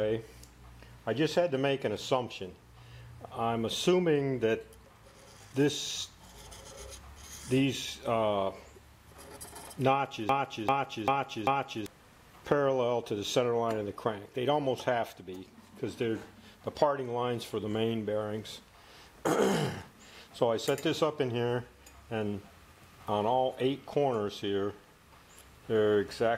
I just had to make an assumption I'm assuming that this these uh, notches parallel to the center line of the crank. They'd almost have to be because they're the parting lines for the main bearings. so I set this up in here and on all eight corners here they're